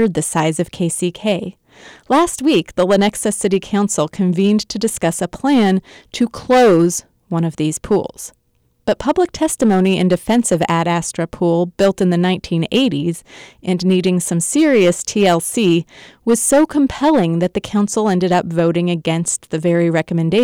the size of KCK. Last week, the Lenexa City Council convened to discuss a plan to close one of these pools but public testimony in defense of Ad Astra Pool, built in the 1980s and needing some serious TLC, was so compelling that the council ended up voting against the very recommendations